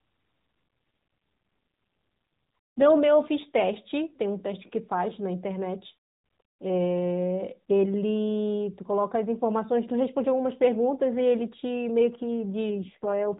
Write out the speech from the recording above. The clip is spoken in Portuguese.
Não, o meu eu fiz teste, tem um teste que faz na internet. É, ele, tu coloca as informações, tu responde algumas perguntas e ele te meio que diz qual é o